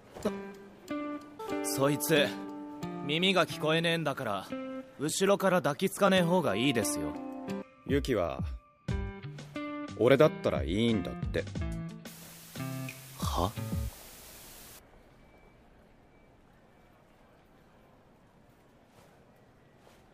そいつ耳が聞こえねえんだから後ろから抱きつかねえ方がいいですよユキは俺だったらいいんだっては